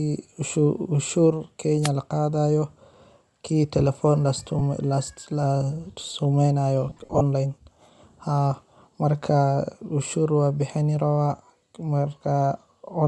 cashurta kenaya laqadayo, ki talafon la isticmalayo haa marka canshur wad bixini marka